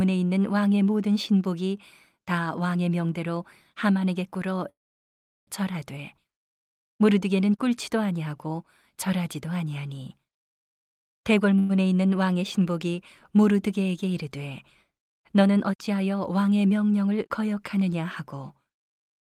있는 왕의 모든 신복이 다 왕의 명대로 하만에게 꿇어 절하되 무르드게는 꿇지도 아니하고 절하지도 아니하니 대궐문에 있는 왕의 신복이 무르드게에게 이르되 너는 어찌하여 왕의 명령을 거역하느냐 하고